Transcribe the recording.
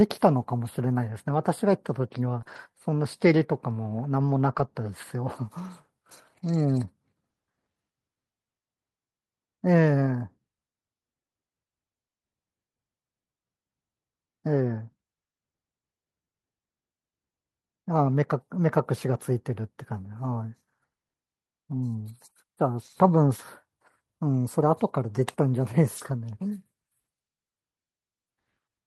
できたのかもしれないですね。私が行った時には、そんな仕切りとかも何もなかったですよ。ええ、ええ、ええ。ああ、目か、目隠しがついてるって感じ。はいうん。じゃあ、多分、うん、それ後からできたんじゃないですかね。